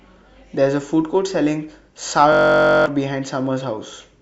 There IS A Food Court Selling Sauerkraut behind Summer's House